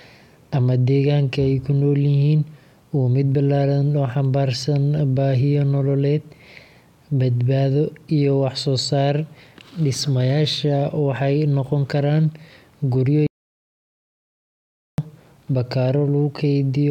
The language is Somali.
ama deegaanka ay ku nool yihiin waa mid ballaaran oo xambaarsan baahiyo nololeed, badbaado, iyo wax-soo-saar. Dhismayaashaas waxay noqon karaan guryo bakhaarro lagu keydiyo